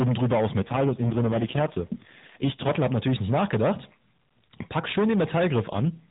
oben drüber aus Metall und innen drinne war die Kerze. Ich Trottel habe natürlich nicht nachgedacht. Pack schön den Metallgriff an,